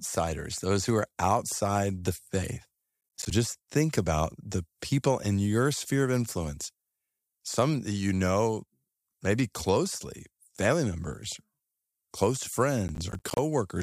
outsiders, those who are outside the faith. So just think about the people in your sphere of influence, some that you know maybe closely, family members, close friends, or coworkers